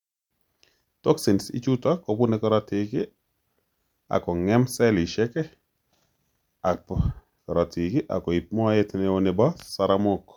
Toxins ichuto kobune korotik akong'em sellishek ab korotik akoib moet neo nebo saramok